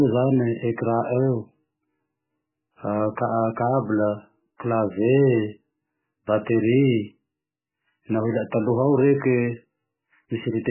zane e, ekran io, kabla, klavie, batery, naho ilany taloha reke misy unité